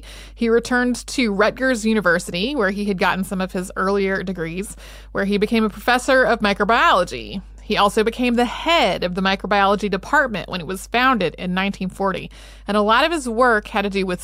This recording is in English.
he returned to Rutgers University, where he had gotten some of his earlier degrees, where he became a professor of microbiology. He also became the head of the microbiology department when it was founded in 1940, and a lot of his work had to do with